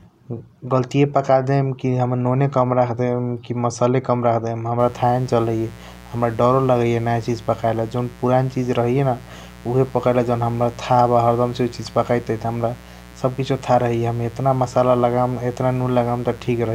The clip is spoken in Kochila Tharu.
गल्तिये पकादेम कि हम नूने कम राखदेम कि मसले कम रखदेम हम्रा थाहे न चलैये । हम्रा डरो लगैये नाया चिज पकाएला। जौन पुरान चिज रहैये उइहे पकएले जौन हम्रा थाह बा हरदमसे ऊ चिज पकाईतारी त हम्रा सब किछो थाह रहैये । हम एतना मसाला लगाम हेतना नून लगाम त ठीक